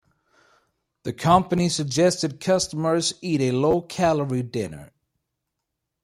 The company suggested customers eat a low-calorie dinner.